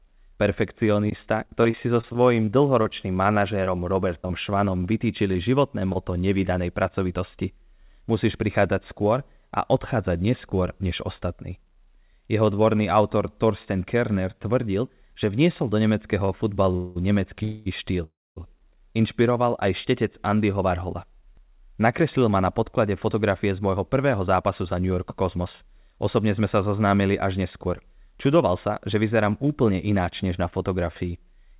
perfekcionista, ktorý si so svojím dlhoročným manažérom Robertom Švanom vytýčili životné moto nevydanej pracovitosti. Musíš prichádzať skôr a odchádzať neskôr než ostatní. Jeho dvorný autor Thorsten Kerner tvrdil, že vniesol do nemeckého futbalu nemecký štýl. Inšpiroval aj štetec Andyho Varhola. Nakreslil ma na podklade fotografie z môjho prvého zápasu za New York Cosmos. Osobne sme sa zoznámili až neskôr – Čudoval sa, že vyzerám úplne ináč než na fotografii.